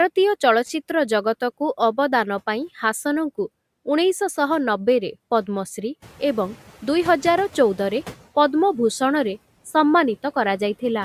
ଭାରତୀୟ ଚଳଚ୍ଚିତ୍ର ଜଗତକୁ ଅବଦାନ ପାଇଁ ହାସନଙ୍କୁ ଉଣେଇଶଶହ ନବେରେ ପଦ୍ମଶ୍ରୀ ଏବଂ ଦୁଇହଜାର ଚଉଦରେ ପଦ୍ମଭୂଷଣରେ ସମ୍ମାନିତ କରାଯାଇଥିଲା ।